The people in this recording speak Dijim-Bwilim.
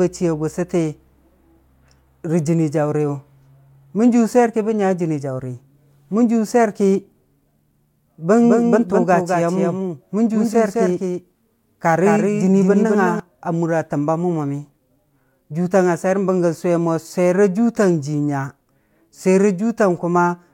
ba chiiya gʊsʊti rə jɨnii jaʊriyʊ, mən juu swiyer ki bən nya jɨnii jauri, man juu swiyer ki ban- ban tʊga chiiya mʊ, man juu swiyer ki karə jɨnii bən nəngnga a mura təm ba mʊm mʊmmi, juutang a swiyer bəngga sʊwi mo swiyer a juutang jii nya, swiyer a juutang kuma